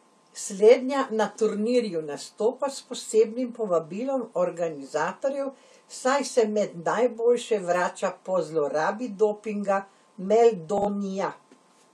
Slednja na turnirju nastopa s posebnim povabilom organizatorjev, saj se med najboljše vrača po zlorabi dopinga, meldonija.